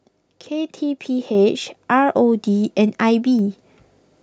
K T P H R O D and I B